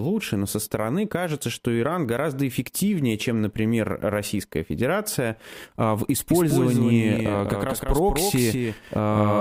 лучше, но со стороны кажется, что Иран гораздо эффективнее, чем, например, Российская Федерация э, в использовании э, как раз прокси, э,